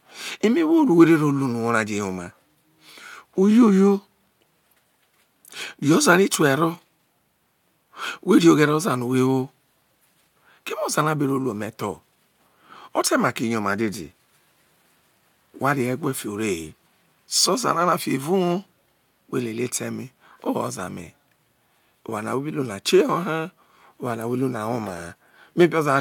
me wo wo no uwo ra je wo ma oyoyo ri oza ra ilue ro we ri oghere oza no we wo ko ote ma ku kuo me tho maki yoma dede ware ye we fi ore he so oza ra na fi evao uwo wo le ue ta eme o oza me oware no wo bi lu na kiho ha oware no we lu na woma ha may be o̱za